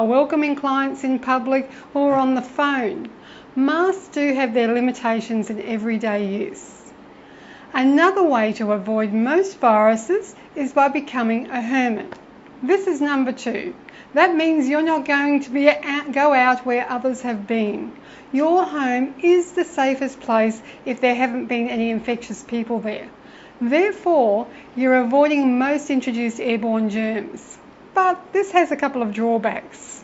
welcoming clients in public, or on the phone. Masks do have their limitations in everyday use. Another way to avoid most viruses is by becoming a hermit. This is number two. That means you're not going to be out, go out where others have been. Your home is the safest place if there haven't been any infectious people there. Therefore, you're avoiding most introduced airborne germs. But this has a couple of drawbacks.